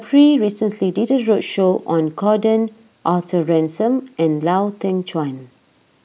library recently did a roadshow on Gordon Arthur Ransome and Lau Teng Chuan